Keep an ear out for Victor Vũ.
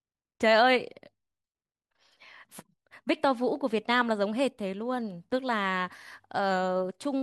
trời ơi, Victor Vũ của Việt Nam là giống hệt thế luôn, tức là ờ, chung